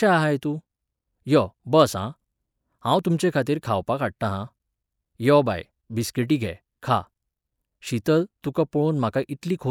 आहाय तूं? यो बस हां, हांव तुमचेखातीर खावपाक हाडटा हां. यो बाय, बिस्किटी घे, खा. शीतल, तुका पळोवन म्हाका इतली खोस